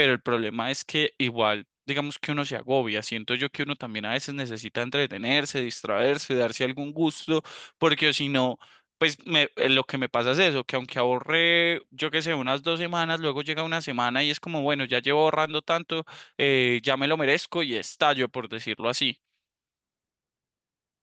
pero el problema es que igual, digamos que uno se agobia, siento yo que uno también a veces necesita entretenerse, distraerse, darse algún gusto, porque si no, pues me- eh, lo que me pasa es eso, que aunque ahorré, yo qué sé, unas dos semanas, luego llega una semana y es como, bueno, ya llevo ahorrando tanto, eh, ya me lo merezco y estallo, por decirlo así.